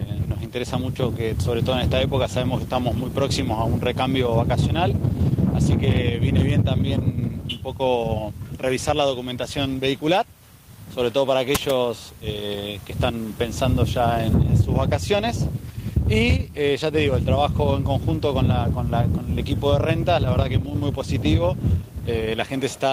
nos interesa mucho que, sobre todo en esta época, sabemos que estamos muy próximos a un recambio vacacional, así que viene bien también un poco revisar la documentación vehicular, sobre todo para aquellos eh, que están pensando ya en, sus vacaciones. Y ya te digo, el trabajo en conjunto con, el equipo de rentas, la verdad que muy, muy positivo. la gente se